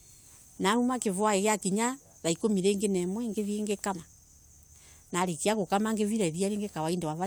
nauma kivwai yakinya thaa ikumi na imwe ringi ngithie ngikama narikia gukama ngirira iria ngithie ngikama narikia gukama ngirira iria ingi kawaida wa varia